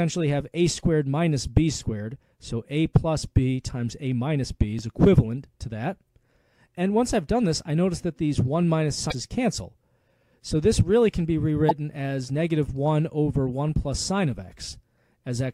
essentially have a squared minus b squared, so a plus b times a minus b is equivalent to that. And once I've done this, I notice that these 1 minus sine x's cancel. So this really can be rewritten as negative 1 over 1 plus sine of x as x